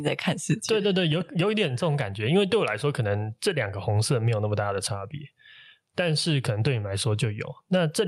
在看世界？对对对，有有一点这种感觉，因为对我来说，可能这两个红色没有那么大的差别，但是可能对你们来说就有。那这